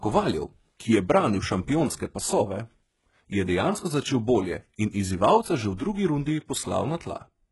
Kovaljov, ki je branil šampionske pasove, je dejansko začel bolje in izzivalca že v drugi rundi poslal na tla.